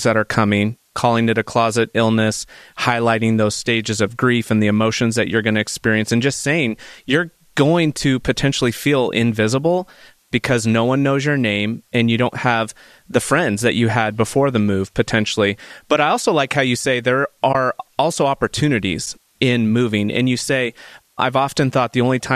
that are coming, calling it a closet illness, highlighting those stages of grief and the emotions that you're going to experience, and just saying you're going to potentially feel invisible because no one knows your name and you don't have the friends that you had before the move potentially. But I also like how you say there are also opportunities in moving. And you say, I've often thought the only time